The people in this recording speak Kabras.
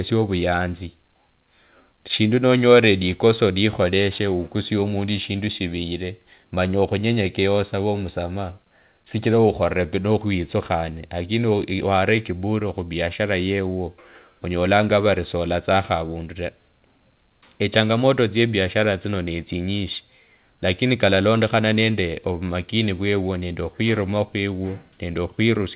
ovuyanzi shindu nonyore likoso likholeshe ukusiye omundu eshindu shiviyire manya okhunyenyekeyavasavw amusamaha shichira okharire no khu witsukhane lakin wava ekiburi khubiashara yeuwo onyolanga vari solatsakho avundu ta echangamoto tsyebiashara tsino netsinyishi lakini kalalondakha nende ovumakini vyeuwo, okhwiruma khweuwo nende okhwirusya